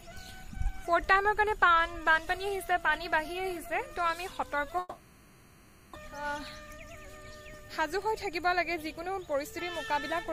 fourth টাইমৰ কাৰণে পান বানপানী আহিছে পানী বাঢ়ি আহিছে তো আমি সতৰ্ক সাজু হৈ থাকিব লাগে যিকোনো পৰিস্থিতিৰ মোকাবিলা